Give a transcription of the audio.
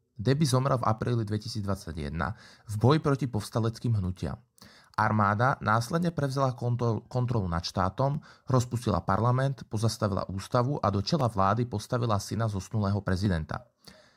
Deby zomrel v apríli 2021 v boji proti povstaleckým hnutiam. Armáda následne prevzala kontrol, kontrolu nad štátom, rozpustila parlament, pozastavila ústavu a do čela vlády postavila syna zosnulého prezidenta.